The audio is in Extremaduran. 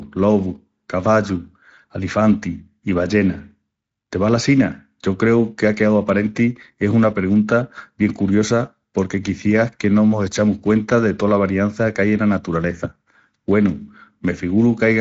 lobu, cavallu, alifanti i ballena. Te val assína? Yo creu qu'á queau aparenti i es una pregunta bien curiosa porque quiciás que no mos echamus cuenta de tola variança qu'ai ena naturaleza. Güenu, me figuru qu'aigan